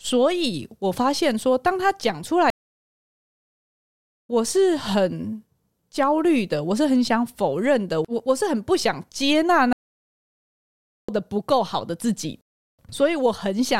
所以我发现说，当他讲出来我是很焦虑的，我是很想否认的，我我是很不想接纳那的不够好的自己，所以我很想